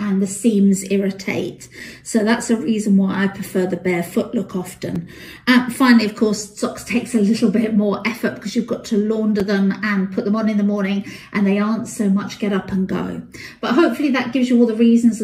and the seams irritate. So that's a reason why I prefer the barefoot look often. And finally, of course, socks takes a little bit more effort because you've got to launder them and put them on in the morning and they aren't so much get up and go. But hopefully that gives you all the reasons